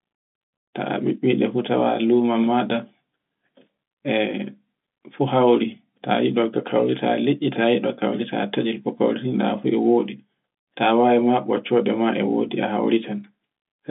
Ta a ɓiɓɓiɗe fu sai tawa lumo maɗa e fu hauwri. Ta yiɗo ɗ kaurita liɗɗi tayi ɗo tatcel ko kauritinta fu e woɗi. t wawi ma boccoɗe e wodi a haurita a